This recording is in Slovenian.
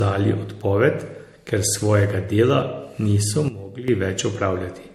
dali odpoved, ker svojega dela niso mogli več opravljati.